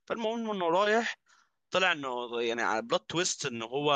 فالمهم انه رايح طلع انه يعني على بلوت تويست ان هو